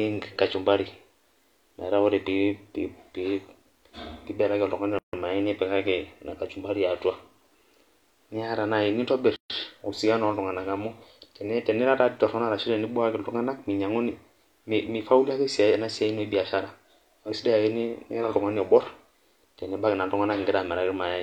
kashumpari. metaa ore pee ibelaki oltungani olmayai. nibelaki kashumpari atua. nintobiru usiano ooltunganak, teniramat torono ashu tenibuaku iltunganak, minyianguni ena siai ebiashara, neeku kishaa ake nira oltungani obore igira aamiraki iltunganak il mayai